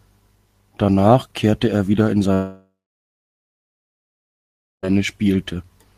Danach kehrte er wieder in seine Vereine spielte.